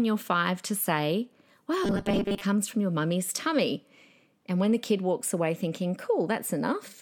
you're five to say, Well, a baby comes from your mummy's tummy. And when the kid walks away thinking, Cool, that's enough,